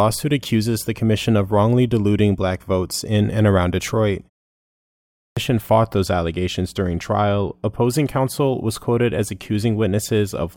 lawsuit accuses the commission of wrongly diluting black votes in and around Detroit. commission fought those allegations during trial, opposing counsel was quoted as accusing witnesses of